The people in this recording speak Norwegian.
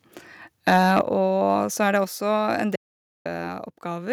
Og så er det også en gruppeoppgaver